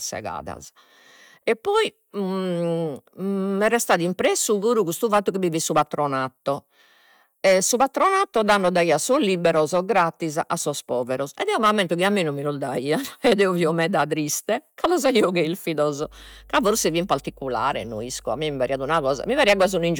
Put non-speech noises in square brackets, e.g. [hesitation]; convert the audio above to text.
segadas, e poi [hesitation] m'est restadu impressu puru custu fattu chi bi fit su patronato, e su patronato tando daiat sos libberos gratis a sos poveros ed eo m'ammento chi a mie non mi los daian [laughs] ed eo fio meda triste, ca los aio cherfidos, ma forsis fin particulares no isco, a mie mi pariat una cosa, mi pariat quasi